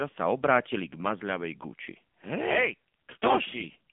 sa obrátili k mazľavej Guči. Hej, kto, kto si?